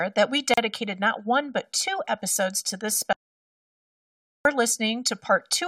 that we dedicated not one but two episodes to this special You're listening to part two